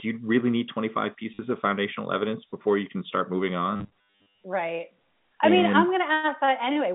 do you really need 25 pieces of foundational evidence before you can start moving on right i and, mean i'm going to ask that anyway